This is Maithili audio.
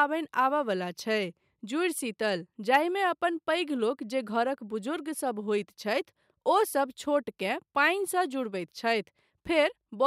पाबनि आबयवला छै, जूड़शीतल, जाहिमे अपन पैघलोक जे घरक बुजुर्गसब होइत छथि ओसब छोटकेँ पानिसँ जुड़बैत छथि फेर